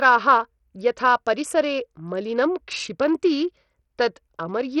यथा परिसरे मलिनं क्षिपन्ति तत्